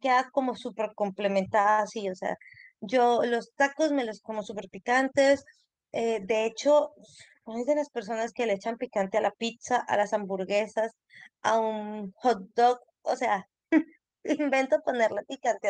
queda como súper complementada así, o sea, yo los tacos me los como súper picantes, eh, de hecho, soy de las personas que le echan picante a la pizza, a las hamburguesas, a un hot dog, o sea, invento ponerle picante